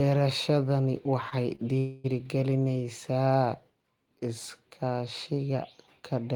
Beerashadani waxay dhiirigelinaysaa iskaashiga ka